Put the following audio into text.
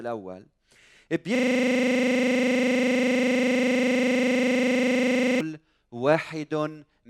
الاول بيبدا يقول واحد